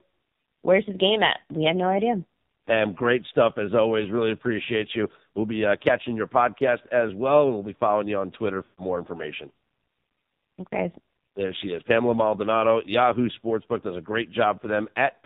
where's his game at? We have no idea. Pam, great stuff as always. Really appreciate you. We'll be uh, catching your podcast as well, and we'll be following you on Twitter more information. Thanks, guys. There she is, Pamela Maldonado. Yahoo Sportsbook does a great job for them at